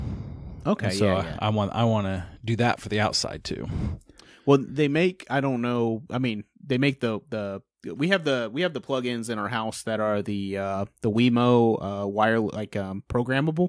Okay. And so yeah, yeah. I, I want I want to do that for the outside too. Well, they make I don't know. I mean, they make the the we have the we have the plugins in our house that are the uh the Wemo uh wire like um programmable.